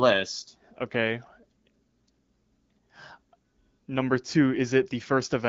list. Okay. Number two is it the first